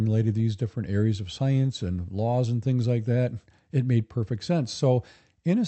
formulated these different areas of science and laws and things like that. It made perfect sense. So in a